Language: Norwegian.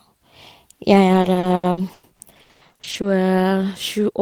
Jeg er tjuesju